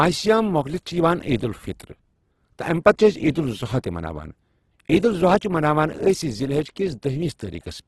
ماہ سیام مۄکلِتھ چِھ یوان عید الفطر تہٕ امہِ پتہٕ چِھ أسۍ عید الاضحی تہِ مناوان عید الاضحی چھِ أسۍ مناوان ذالحج کِس دہمِس تٲریٖخس